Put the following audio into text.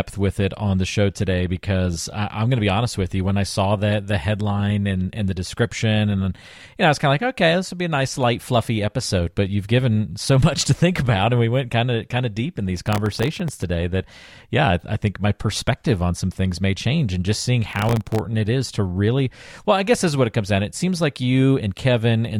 with it on the show today, because I, am going to be honest with you. When I saw the, the headline and, and the description, and you know, I was kind of like, okay, this will be a nice, light, fluffy episode. But you've given so much to think about, and we went kind of kind of deep in these conversations today. That, yeah, I, I think my perspective on some things may change, and just seeing how important it is to really. Well, I guess this is what it comes down. It seems like you and Kevin and